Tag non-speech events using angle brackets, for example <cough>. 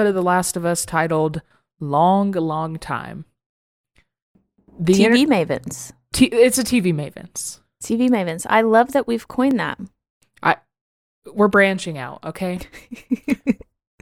of The Last of Us titled Long, Long Time. The TV inter- Mavens. T- it's a TV Mavens. TV Mavens. I love that we've coined that. I, we're branching out, okay? <laughs>